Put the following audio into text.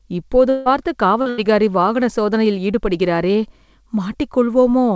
இப்போது பார்த்து காவல் அதிகாரி வாகன சோதனையில் ஈடுபடுகிறாரே.. மாட்டிக்கொள்வோமோ..